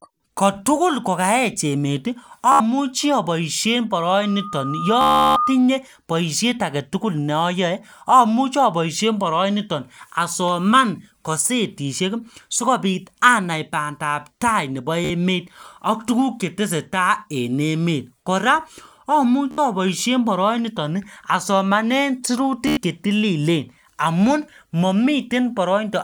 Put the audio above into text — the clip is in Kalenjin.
Ko tugul kokaech emet, amuchi aboisien boroinitoni yomotinye boisiet age tugul neayae, amuchi aboisien boroiniton asoman kasetishek, sikobit anai bandap tai nebo emet, ak tuguk che tesetai en emet, Kora amuchi aboisie boroinitoni asomanen sirutik che tililen. Amun mamiten boroindo